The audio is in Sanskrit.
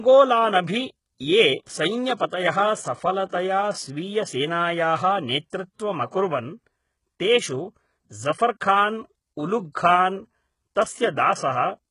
मङ्गोलानभि ये सैन्यपतयः सफलतया स्वीयसेनायाः नेतृत्वमकुर्वन्, तेषु जफरखान्, उलुघखान्, तस्य दासः